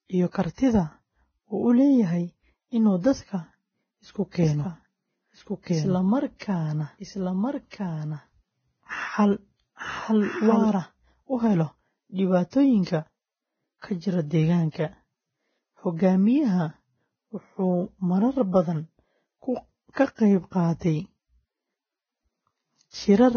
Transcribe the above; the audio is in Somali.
iyo kartida uu u leeyahay inuu dadka isku keeno, isla markaana xal waara u helo dhibaatooyinka ka jira deegaanka. Hogaamiyahan wuxuu marar badan ka qayb qaatay shirarka